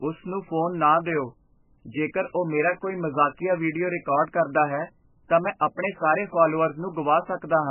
ਉਸ ਨੂੰ ਫ਼ੋਨ ਨਾ ਦਿਓ। ਜੇਕਰ ਉਹ ਮੇਰਾ ਕੋਈ ਮਜ਼ਾਕੀਆ ਵੀਡੀਓ ਰਿਕਾਰਡ ਕਰਦਾ ਹੈ, ਤਾਂ ਮੈਂ ਆਪਣੇ ਸਾਰੇ ਫਾਲੋਅਰਜ਼ ਨੂੰ ਗੁਆ ਸਕਦਾ